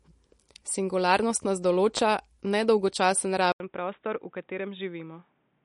Singularnost nas določa, ne dolgočasen raven prostor, v katerem živimo.